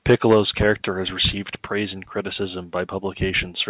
Piccolo's character has received praise and criticism by publications for